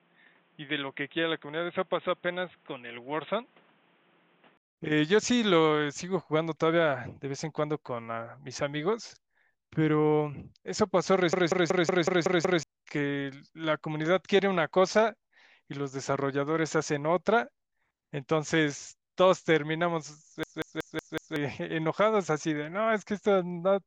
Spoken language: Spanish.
y de lo que quiere la comunidad. Eso pasó apenas con el Warzone. Eh, yo sí lo eh, sigo jugando todavía de vez en cuando con ah, mis amigos, pero eso pasó que la comunidad quiere una cosa y los desarrolladores hacen otra. Entonces, todos terminamos eh, enojados así de, no, es que esto no